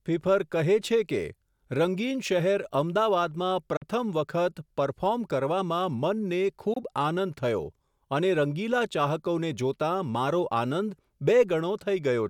Pfeiffer કહે છે કે, રંગીન શહેર અમદાવાદમાં પ્રથમ વખત, પરફોર્મ કરવામાં મનને ખૂબ આનંદ થયો, અને રંગીલા ચાહકોને જોતા મારો આનંદ, બે ગણો થઇ ગયો